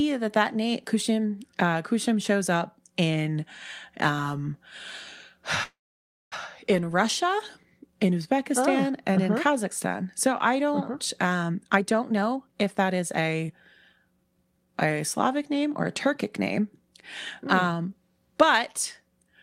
that that name Kushim uh, Kushim shows up in um, in Russia, in Uzbekistan, oh, and uh-huh. in Kazakhstan. So I don't uh-huh. um, I don't know if that is a a Slavic name or a Turkic name. Mm. Um, but